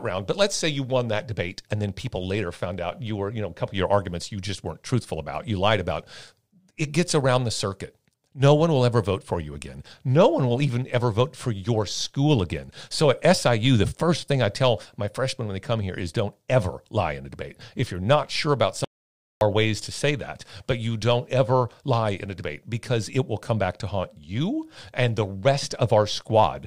round, but let's say you won that debate and then people later found out you were, you know, a couple of your arguments you just weren't truthful about, you lied about. It gets around the circuit no one will ever vote for you again. No one will even ever vote for your school again. So at SIU, the first thing I tell my freshmen when they come here is don't ever lie in a debate. If you're not sure about are ways to say that, but you don't ever lie in a debate because it will come back to haunt you and the rest of our squad.